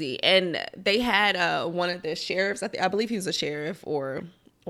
And they had uh, one of the sheriffs, I, th- I believe he was a sheriff or one